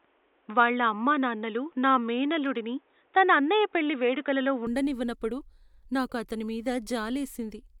వాళ్ళ అమ్మానాన్నలు నా మేనల్లుడిని తన అన్నయ్య పెళ్లి వేడుకలలో ఉండనివ్వనప్పుడు, నాకు అతని మీద జాలేసింది.